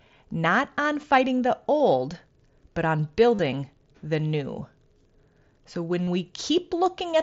not on fighting the old, but on building the new. So when we keep looking